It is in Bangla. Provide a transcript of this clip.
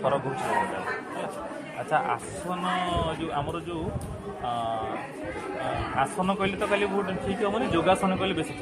ଫରକ ହେଉଛି ହେଲା ଆଚ୍ଛା ଆସନ ଯେଉଁ ଆମର ଯେଉଁ আসন কহিলে তো খালি ঠিক হবনি যোগাসন কহিলে বেশি